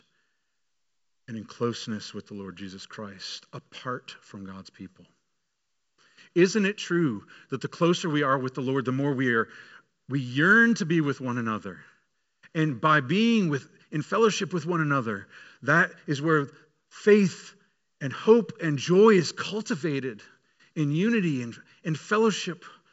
and in closeness with the Lord Jesus Christ apart from God's people? Isn't it true that the closer we are with the Lord, the more we are we yearn to be with one another? And by being with in fellowship with one another, that is where faith and hope and joy is cultivated in unity and, and fellowship